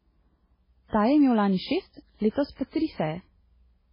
Ta je imel lani šest, letos pa tri seje.